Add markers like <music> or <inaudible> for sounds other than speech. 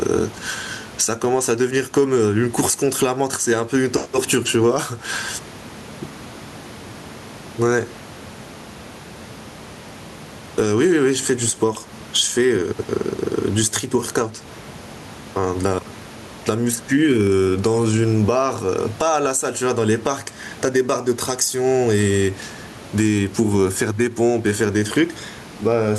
ça commence à devenir comme euh, une course contre la montre, c'est un peu une torture, tu vois. <laughs> Ouais. Euh, oui, oui, oui, je fais du sport. Je fais euh, euh, du street workout, Enfin, de la- de la muscu euh, dans une barre, euh, pas à la salle, tu vois, dans les parcs, t'as des barres de traction et des pour euh, faire des pompes et faire des trucs. Bah,